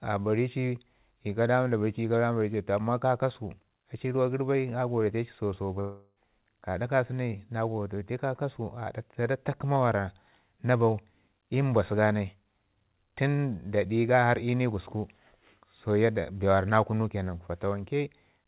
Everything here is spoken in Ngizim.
nda bari ci i ka daman bai ci toh amman kakasəku a li ruwa gəri bai a goreti ci so so bai. Gaɗa ka sunu ne na godere kakasəku aɗak zada ta kəma na bau i mbasu ga mai tun da ɗi ga i ni gusku so yadda bee wara na kunu ke nan fatawanke